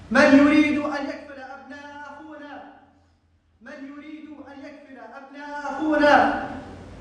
من يريد أن يكفل أبناء أخونا من يريد أن يكفل أبناء أخونا